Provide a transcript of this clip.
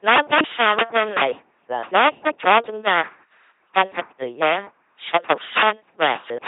Nối tiếp sau bắp tem này là huyết của Chúa chúng ta trên thập tự giá, sự phục sinh và sự